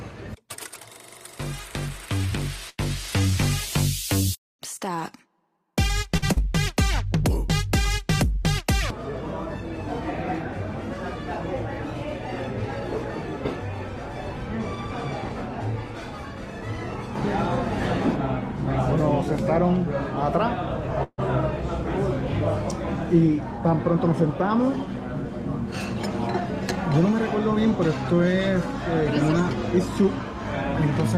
Stop. atrás. Y tan pronto nos sentamos. Yo no me recuerdo bien, pero esto es eh, una isu. Entonces